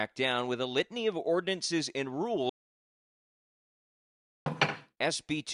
down with a litany of ordinances and rules, SB